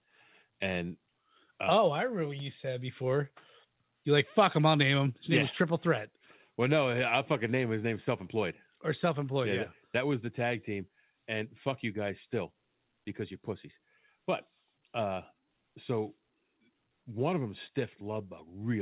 and uh, oh, I remember what you said before. You're like, fuck him, I'll name him. His name yeah. was Triple Threat. Well, no, I fucking name his name self employed or self employed. Yeah, yeah. That, that, was the tag team, and fuck you guys still because you're pussies. But uh, so one of them stiffed Love Bug really